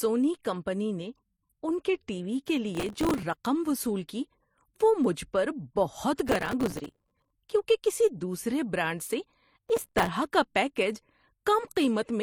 سونی company نے ان کے ٹی وی کے لیے جو رقم وصول کی وہ مجھ پر بہت گراں گزری کیونکہ کسی دوسرے برانڈ سے اسی طرح کا پیکیج کم قیمت میں